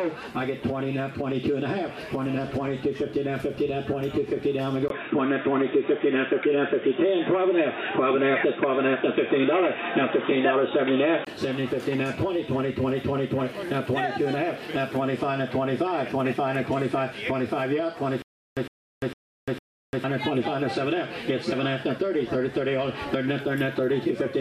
go. I get 20 and 22 and a half, 20 and 22, 50 and 50 and 22, 50 down we go. 20 and a 22, 50 and 50 and 50, 10, 12 and a half, 12 and a half, that's 12 and a half, that's 15 dollars. Now 15 dollars, 70 and 70, 50 and 20, 20, 20, 20, 20, now 22 and a half, now 25 and 25, 25 and 25, 25, yeah, 25, and 25 and 7 half, get 7 and a half, now 30, 30, 30, 30, 30, 30, 30, 50,